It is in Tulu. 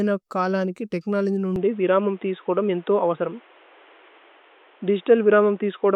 കലനികി തേക്നോലോജേനു ഉന്ദി വിരമമ് തിസുകോദമ് ഏന്ഥോ അവസ്രമി। ദിഗിതല് വിരമമ് തിസുകോദമ്